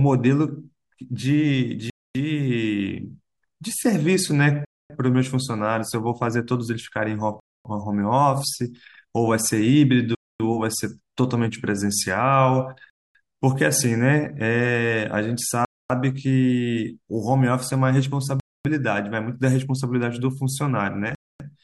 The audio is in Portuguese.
modelo de, de, de serviço, né, para os meus funcionários, se eu vou fazer todos eles ficarem em ho- home office, ou vai ser híbrido, ou vai ser totalmente presencial, porque assim, né, é, a gente sabe que o home office é uma responsabilidade, vai muito da responsabilidade do funcionário, né?